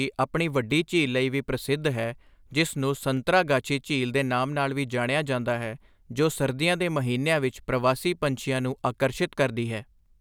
ਆਪਣੀ ਵੱਡੀ ਝੀਲ ਲਈ ਵੀ ਪ੍ਰਸਿੱਧ ਹੈ, ਜਿਸ ਨੂੰ ਸੰਤਰਾਗਾਛੀ ਝੀਲ ਦੇ ਨਾਮ ਨਾਲ ਵੀ ਜਾਣਿਆ ਜਾਂਦਾ ਹੈ, ਜੋ ਸਰਦੀਆਂ ਦੇ ਮਹੀਨਿਆਂ ਵਿੱਚ ਪ੍ਰਵਾਸੀ ਪੰਛੀਆਂ ਨੂੰ ਆਕਰਸ਼ਿਤ ਕਰਦੀ ਹੈ।